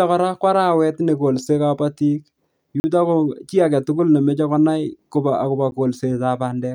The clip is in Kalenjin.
kora, ko arawet ne kolse kabatik. Yutok ko chii age tugul nemeche konai kobo akobo kolsetab bandek,